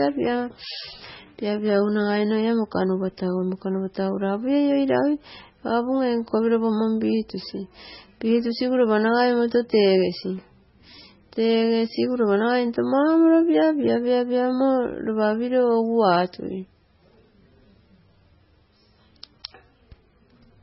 piapia, piapiagu nagaimo ia mokanu patagui, pataguro apui ei oiiraui, apum ei niio kopiro pomom pitusi, pitusigu copa nagai imoto tegesi. Tegesi gu lopa nagai imoto piapia mau molin piapia piapia mo lopa piro egu atui.